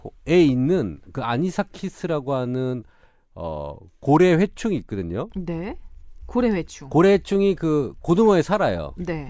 있는 그 아니사키스라고 하는 어 고래 회충이 있거든요. 네. 고래 회충. 고래 회충이 그 고등어에 살아요. 네.